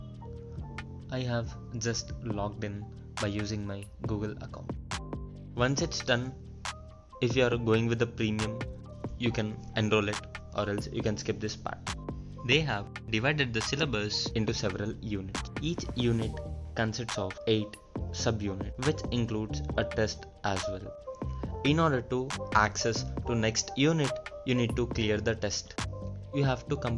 I have just logged in by using my Google account. Once it's done, if you are going with the premium, you can enroll it or else you can skip this part. They have divided the syllabus into several units. Each unit consists of 8 subunits which includes a test as well. In order to access to next unit, you need to clear the test. You have to